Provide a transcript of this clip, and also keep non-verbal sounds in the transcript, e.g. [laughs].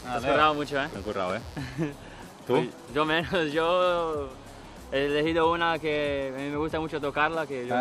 Has currado mucho, ¿eh? Me he currado, ¿eh? [laughs] ¿Tú? yo menos, [laughs] yo he elegido una que a mí me gusta mucho tocarla, que yo ah,